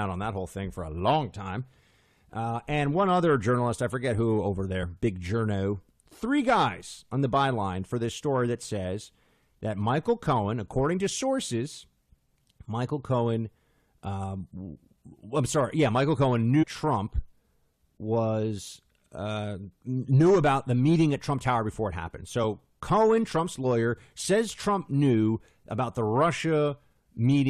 out on that whole thing for a long time. Uh, and one other journalist, I forget who over there, Big Journo. Three guys on the byline for this story that says that Michael Cohen, according to sources, Michael Cohen, um, I'm sorry, yeah, Michael Cohen knew Trump was uh, knew about the meeting at Trump Tower before it happened. So Cohen, Trump's lawyer, says Trump knew about the Russia meeting